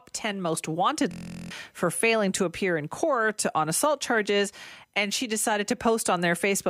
10 most wanted for failing to appear in court on assault charges. And she decided to post on their Facebook